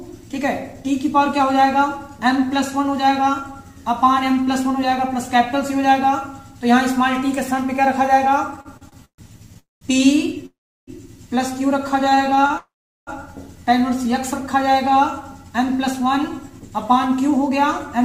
ठीक है टी की पावर क्या हो जाएगा एम प्लस वन हो जाएगा अपान एम प्लस वन हो जाएगा प्लस कैपिटल सी हो जाएगा तो यहाँ स्मॉल टी के स्थान पे क्या रखा जाएगा टी प्लस क्यू रखा जाएगा टेन वर्स यक्स रखा जाएगा m plus one upon q हो गया एम